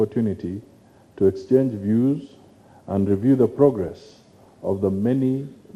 opportunity to exchange views and review the progress of the many